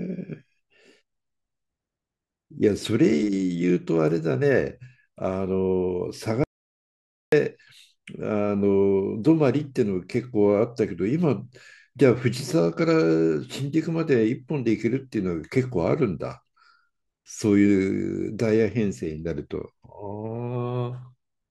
えいや、それ言うとあれだね、あの、相で、あの、泊まりっていうのが結構あったけど、今、じゃあ藤沢から新宿まで一本で行けるっていうのが結構あるんだ。そういうダイヤ編成になると。ああ。